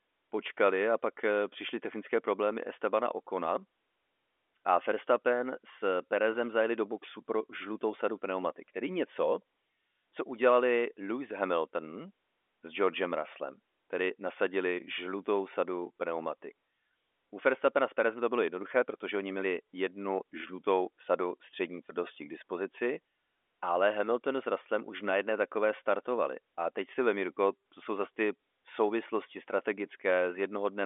počkali a pak e, přišly technické problémy Estebana Okona, a Verstappen s Perezem zajeli do boxu pro žlutou sadu pneumatik, tedy něco, co udělali Lewis Hamilton s Georgem Russellem, tedy nasadili žlutou sadu pneumatik. U Verstappena s Perezem to bylo jednoduché, protože oni měli jednu žlutou sadu střední tvrdosti k dispozici, ale Hamilton s Russellem už na jedné takové startovali. A teď si ve Mirko, to jsou zase ty souvislosti strategické z jednoho dne